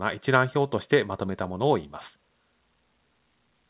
な一覧表としてまとめたものを言います。